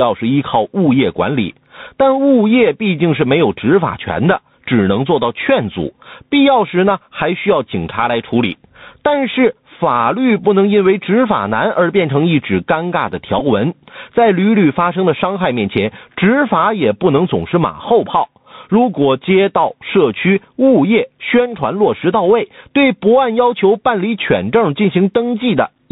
要是依靠物业管理，但物业毕竟是没有执法权的，只能做到劝阻，必要时呢还需要警察来处理。但是法律不能因为执法难而变成一纸尴尬的条文，在屡屡发生的伤害面前，执法也不能总是马后炮。如果街道、社区、物业宣传落实到位，对不按要求办理犬证进行登记的，